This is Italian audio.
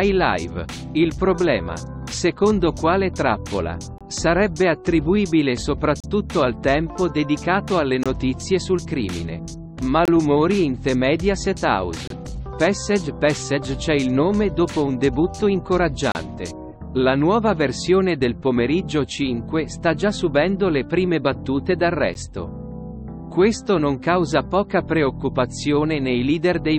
Live. Il problema. Secondo quale trappola? Sarebbe attribuibile soprattutto al tempo dedicato alle notizie sul crimine. Malumori in The Mediaset House. Passage Passage c'è il nome dopo un debutto incoraggiante. La nuova versione del pomeriggio 5 sta già subendo le prime battute d'arresto. Questo non causa poca preoccupazione nei leader dei